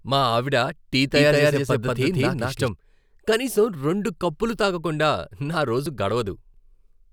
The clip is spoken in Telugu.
మా ఆవిడ టీ తయారుచేసే పద్ధతి నాకిష్టం, కనీసం రెండు కప్పులు తాగకుండా నా రోజు గడవదు.